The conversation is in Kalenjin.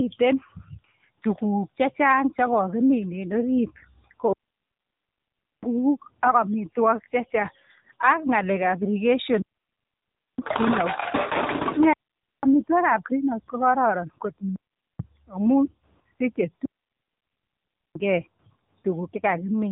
komiten tuguuk chechang chekokimi en orit. Kou ,kitunguik ak amitwogik chechang. Ak ngalekab irrigation green house Amitwogiik ab green house ko koroon kot amun siche chemokyingei tuguk